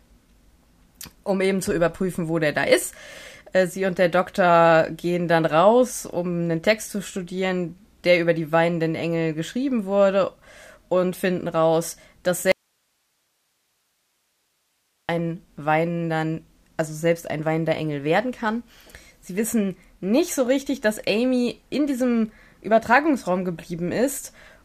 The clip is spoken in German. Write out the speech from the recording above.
um eben zu überprüfen, wo der da ist. Äh, sie und der Doktor gehen dann raus, um einen Text zu studieren, der über die weinenden Engel geschrieben wurde und finden raus, dass selbst ein weinender, also selbst ein weinender Engel werden kann. Sie wissen, nicht so richtig, dass Amy in diesem Übertragungsraum geblieben ist